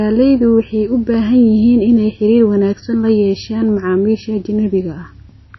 Beeralaydu waxay u baahan yihiin inay xiriir wanaagsan la yeeshaan macaamiisha ajnabiga ah.